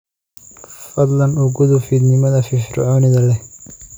fadlan u gudub fiidnimada firfircoonida leh